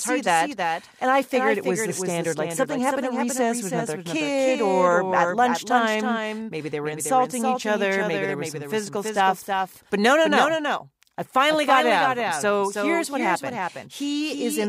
It's hard to see that. And I figured it was the standard like something happened at recess with another kid or at lunchtime. Maybe they were insulting each other. Maybe there was some physical stuff. But no, no, no. I finally got it out of him. So here's what happened. He